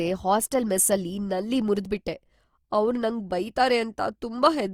hostel ಮೆಸ್ಸಲ್ಲಿ ನಲ್ಲಿ ಮುರ್ದ್‌ಬಿಟ್ಟೆ, ಅವ್ರ್ ನಂಗೆ ಬೈತಾರೆ ಅಂತ ತುಂಬಾ